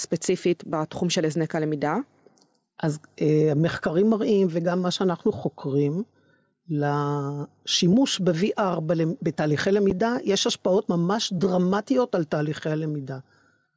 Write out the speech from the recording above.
ספציפית בתחום של הזנק הלמידה? אז אה, המחקרים מראים, וגם מה שאנחנו חוקרים, לשימוש ב-VR בתהליכי למידה, יש השפעות ממש דרמטיות על תהליכי הלמידה.